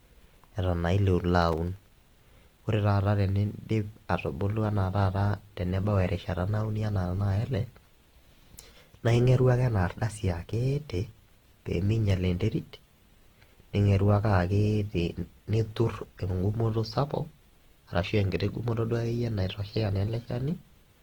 eton nabitu ilo aun, ore na teneidip atubulu ana tenebau erishata ana nai ele naigeru ake enaardasi akiti pemeinyal enterit ningeru ake aketi nitut engumoto sapuk arashu enkiti gumoto akeyie naitoshea eleshani